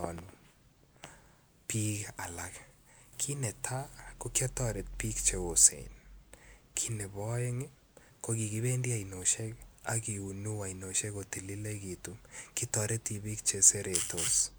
ano ak bik alak kit netai ko kiotoret bik cheosen kit Nebo oeng KO kikibendi oinoshek akiunu ainoshek kotililikitun kitoreto bik cheseretos